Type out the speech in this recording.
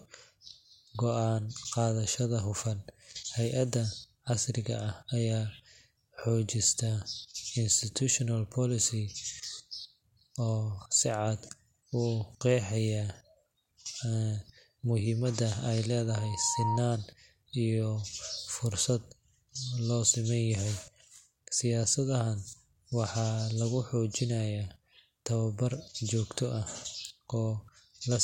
go'aan qaadashada hufan. Hay’adaha casriga ah waxay dejistaan institutional policies oo si cad u qeexaya muhiimadda ay leedahay sinnaan iyo fursad loo siman yahay. Siyaasadahan waxaa lagu xoojiyaa tababar joogto ah oo la